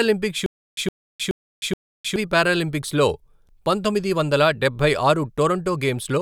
Paralympic పారాలింపిక్స్లో, పంతొమ్మిది వందల డబ్బై ఆరు టోరంటో గేమ్స్లో